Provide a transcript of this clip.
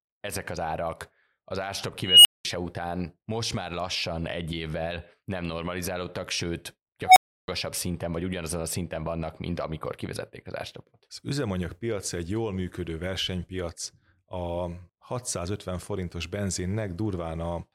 ezek az árak az ástop kivezetése után most már lassan egy évvel nem normalizálódtak, sőt, magasabb szinten, vagy ugyanazon a szinten vannak, mint amikor kivezették az ástopot. Az üzemanyagpiac egy jól működő versenypiac. A 650 forintos benzinnek durván a,